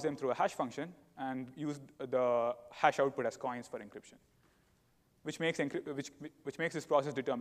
them through a hash function and use the hash output as coins for encryption which makes, which, which makes this process